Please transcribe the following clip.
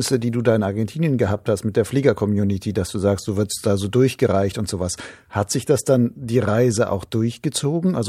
die du da in Argentinien gehabt hast mit der Flieger-Community, dass du sagst, du wirst da so durchgereicht und sowas, hat sich das dann die Reise auch durchgezogen? Also